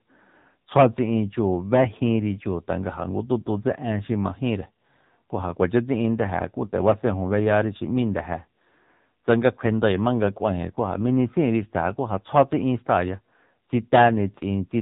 tsjua tsi'in chu béjinri chu tanga ja ngutututse én xi majínre ku ja nde kuacha tsi'in nde ku nde basenju bellari xi m'í ndeje tsanga kjuendae jmanga k'uain ja mijnisínri xta ku ja tsjua tsin xtáaya tsité nitsin